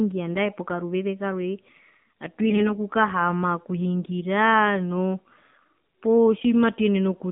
andae pokaruveze karwe atuyenene okukahaama okuhingiraa noo potjima tuyenene